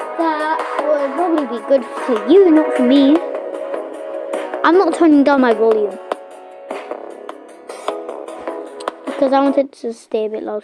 That would probably be good for you, not for me. I'm not turning down my volume. Because I want it to stay a bit loud